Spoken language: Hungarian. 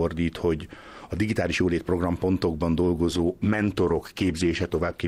fordít, hogy a digitális jólét pontokban dolgozó mentorok képzése, továbbképzése